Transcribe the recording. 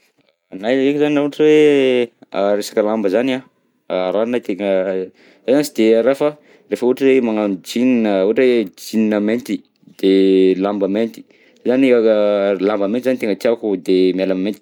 Ny ahy ndreky zany na ohatra hoe resaka lamba zany an, rahana tegna, zaho zany tsy de araha fa rehefa ohatra hoe magnano jean, ohatra hoe jean mainty, de lamba mainty, zay zany aka a lamba mainty zany tegna tiako, miala amin'ny mainty